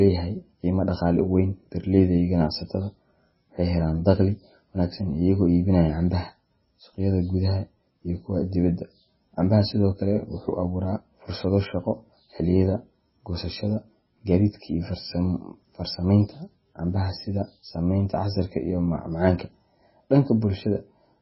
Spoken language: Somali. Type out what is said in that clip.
leeyahay qiime dhaqaale oo weyn. Beeralayda iyo ganacsatada waxay ka helaan dakhli wanaagsan iyagoo iibinaya cambaha suuqyada gudaha iyo kuwa dibadda. Cambaha sidoo kale wuxuu abuuraa fursado shaqo xilliyada goosashada, gaadiidka, iyo farsamaynta cambaha sida sameynta casiirka iyo macmacaanka. Dhanka bulshada,